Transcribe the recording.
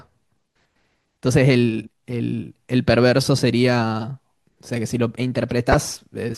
Entonces el, el- el perverso sería, o sea que si lo interpretas eh,